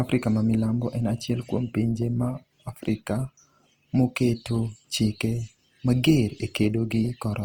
Afrika ma milambo en achiel kuom pinje ma Afrika moketo chike mager e kedo gi